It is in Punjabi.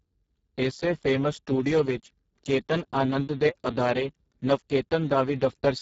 ਏਸੇ ਫੇਮਸ ਸਟੂਡੀਉ ਵਿਚ ਚੇਤਨ ਆਨੰਦ ਦੇ ਅਦਾਰੇ ਨਵਕੇਤਨ ਦਾ ਵੀ ਦਫਤਰ